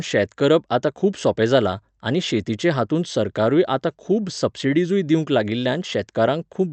शेत करप आतां खूब सोंपे जालां आनी शेतीचे हातूंत सरकारूय आतां खूब सब्सिडिजूय दिवूंक लागिल्ल्यान शेतकारांक खूब